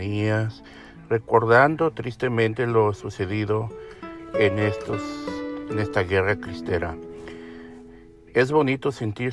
tiranías, recordando tristemente lo sucedido en, estos, en esta guerra cristera. Es bonito sentirse